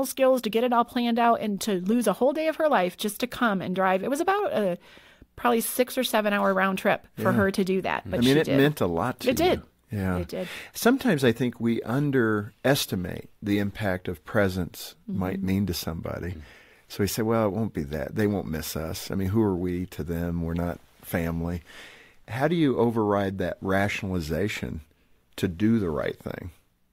skills to get it all planned out and to lose a whole day of her life just to come and drive. It was about a probably six or seven hour round trip for yeah. her to do that. But I mean, it did. meant a lot to it you. did. Yeah. It did. Sometimes I think we underestimate the impact of presence mm-hmm. might mean to somebody. Mm-hmm. So we say, well, it won't be that. They won't miss us. I mean, who are we to them? We're not family. How do you override that rationalization to do the right thing?